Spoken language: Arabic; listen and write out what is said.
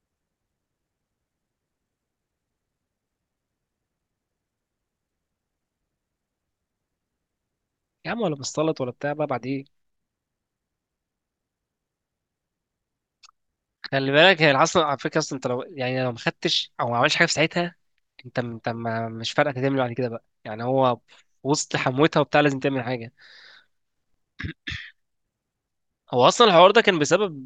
يا عم ولا بصلت ولا بتاع بقى بعد ايه خلي بالك هي اصلا على فكره اصلا انت لو يعني لو ما خدتش او ما عملش حاجه في ساعتها انت انت ما مش فارقه تعمل إيه بعد كده بقى يعني هو في وسط حموتها وبتاع لازم تعمل حاجه هو اصلا الحوار ده كان بسبب